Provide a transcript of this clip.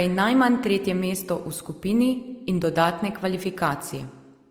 najmanj tretje mesto v skupini in dodatne kvalifikacije.